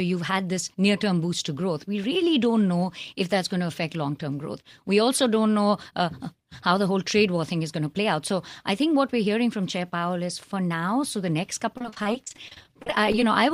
you've had this near term boost to growth. We really don't know if that's going to affect long term growth. We also don't know. Uh, how the whole trade war thing is going to play out. So I think what we're hearing from Chair Powell is for now, so the next couple of hikes. But I, you know, I